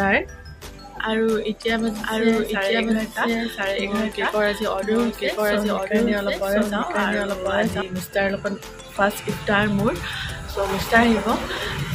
আৰু এতিয়া বাজিছে চাৰে এঘাৰটা মোৰ কেকৰ আজি অৰ্ডাৰ হৈছে চ' সেইকাৰণে অলপ বজাৰ যাওঁ আৰু আজি মিষ্টাৰ লগত ফাৰ্ষ্ট ইফটাৰ মোৰ চ' মিষ্টাৰ আহিব